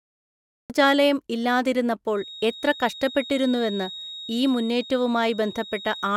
ശൗചാലയം ഇല്ലാതിരുന്നപ്പോള്‍ എത്ര കഷ്ടപ്പെട്ടിരുന്നുവെന്ന് ഈ മുന്നേറ്റവുമായി ബന്ധപ്പെട്ട